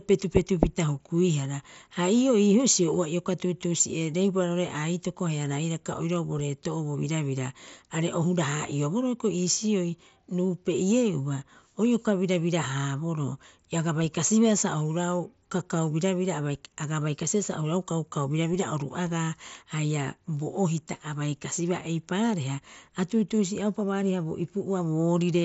petupetupita hukuihara. Ha ii'oo ii husio ua ioka tuutuusi'ereupa roo'ore aitoko haia rairaka oirau bo reeto'oo bo birabira are o hura- hara'ioboroo hioko'i iisioi. Ruupe'ieuba, o ioka birabira- haaboroo bai kasibaa sa o huraau kaukau birabira, aga bai kasibaa sa o huraau kaukau birabira oru agaa haia bo ohita abai kasibaa eipaareha, a tuutuusi'eaupa baariha bo ipu'ua boorire